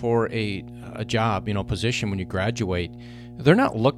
for a a job, you know, position when you graduate, they're not looking